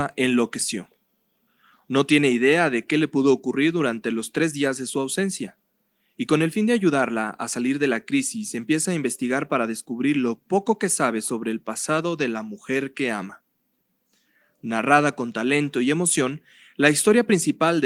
enloqueció. No tiene idea de qué le pudo ocurrir durante los tres días de su ausencia, y con el fin de ayudarla a salir de la crisis empieza a investigar para descubrir lo poco que sabe sobre el pasado de la mujer que ama. Narrada con talento y emoción, la historia principal